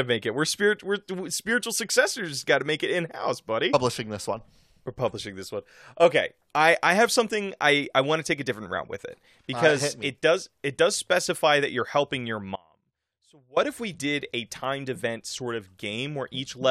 make it. We're spirit. We're, spiritual successors. Got to make it in house, buddy. publishing this one. We're publishing this one. Okay, I I have something I I want to take a different route with it uh, because uh, it does it does specify that you're helping your mom. what if we did a timed event sort of game where each